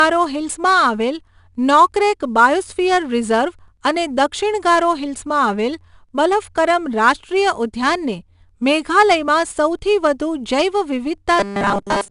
ગારો હિલ્સમાં આવેલ Nokrek biosphere reserve અને દક્ષિણ ગારો હિલ્સમાં આવેલ બલફકરમ રાષ્ટ્રીય ઉદ્યાનને મેઘાલયમાં સૌથી વધુ જૈવવિવિધતા ધરાવતા